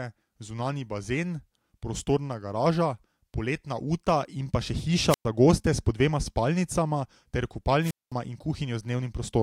zunanji bazen, prostorna garaža, poletna uta in pa še hiša za goste s po dvema spalnicama ter kopalnicama in kuhinjo z dnevnim prostorom.